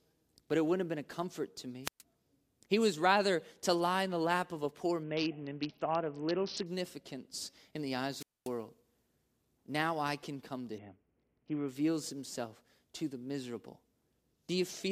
but it wouldn't have been a comfort to me. He was rather to lie in the lap of a poor maiden and be thought of little significance in the eyes world. Now I can come to him. He reveals himself to the miserable. Do you feel